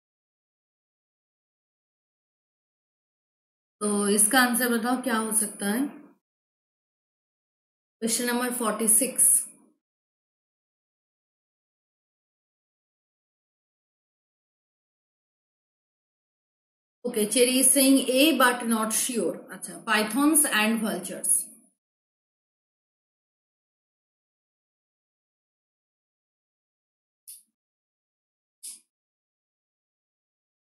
तो इसका आंसर बताओ क्या हो सकता है question number forty six okay cherry Singh A but not sure अच्छा पाइथॉन्स एंड वल्चर्स